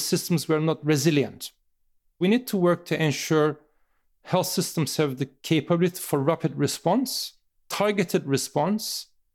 systems were not resilient. We need to work to ensure health systems have the capability for rapid response, targeted response.